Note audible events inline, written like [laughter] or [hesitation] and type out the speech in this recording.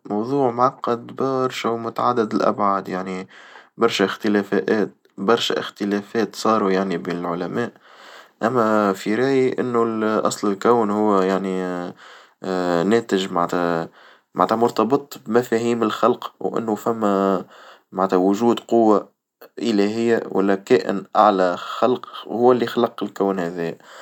موضوع معقد برشا ومتعدد الأبعاد يعني برشا اختلافات برشا اختلافات صاروا يعني بين العلماء، أما في رأيي إنه الأصل الكون هو يعني [hesitation] ناتج معنتها معنتها مرتبط بمفاهيم الخلق وإنه فما معنتها وجود قوة إلهية والا كائن أعلى خلق وهو اللي خلق الكون هذايا.